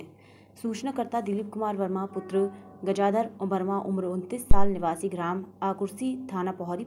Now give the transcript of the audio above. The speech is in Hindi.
सूचनाकर्ता दिलीप कुमार वर्मा पुत्र गजाधर वर्मा उम्र उनतीस साल निवासी ग्राम आकुर्सी थाना पोहरी